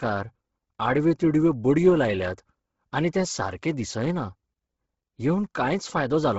आडव्यो तिडव्यो बडयो लायल्यात आनी तें सारकें दिसय ना, येवून कांयच फायदो जालो